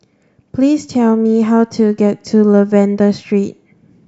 please tell me how to get to Lavender Street